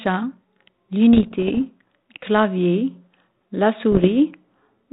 لونيتي. الكلافيي. لاسوري.